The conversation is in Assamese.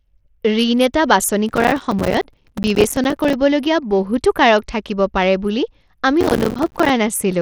ঋণ এটা বাছনি কৰাৰ সময়ত বিবেচনা কৰিবলগীয়া বহুতো কাৰক থাকিব পাৰে বুলি আমি অনুভৱ কৰা নাছিলোঁ!